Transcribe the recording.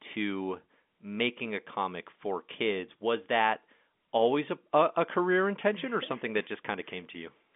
to making a comic for kids? Was that always a, a, a career intention or something that just kind of came to you?